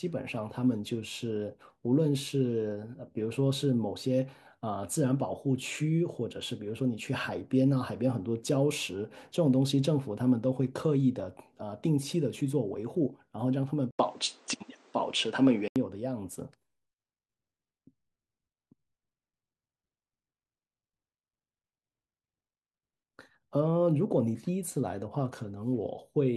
本上他们就是无论是呃比如说是某些啊、自然保护区，或者是比如说你去海边啊，海边很多礁石这种东西，政府他们都会刻意的呃定期的去做维护，然后让他们保持尽量保持他们原有的样子。呃，如果你第一次来的话，可能我会